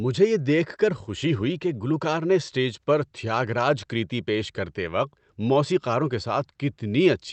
مجھے یہ دیکھ کر خوشی ہوئی کہ گلوکار نے اسٹیج پر تھیاگراج کریتی پیش کرتے وقت موسیقاروں کے ساتھ کتنی اچھی